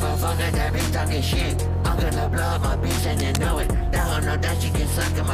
a fuck if talking shit. I'm gonna blow up my bitch and you know it. That hoe know that she can suck in